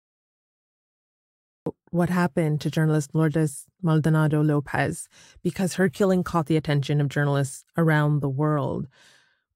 what happened to journalist Lourdes Maldonado Lopez, because her killing caught the attention of journalists around the world.